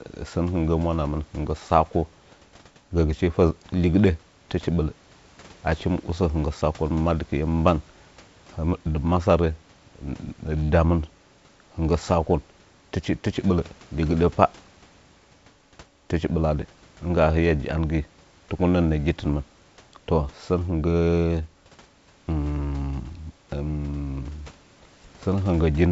sən hɨnggə mwanamɨn higgən saako gagɨchi pəzə ligɨɗə tɨchi ɓɨlə achi mɨ usə hinggə saakon madkɨyan mban him dɨ masarə damɨn hinggə sakon dɨn achi ɓillə lɨgɨɗə ka tɨchi bɨlladɨ nɨnggala hiya ja'an gəi tuku nənnə gitinmɨn toh sən hɨnggə hɨnggəgin